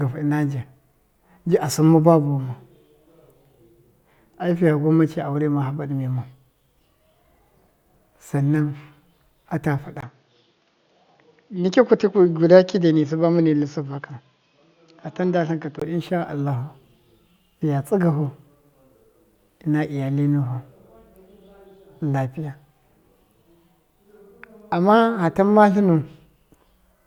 ɨna njɨ. mji a sɨmma babuwu ai fiya gwammace aurema faba ɗɨmɨmau, san nan ata fɨɗa, nikya kutɨ guda kidini siba mɨne lɨsafe ka, fatanda tlɨnka to, inshaallah sa ghɨnsɨ kai fɨya tsɨgafu ɨna iyale nifu lapiya ama fatanma tlɨnu,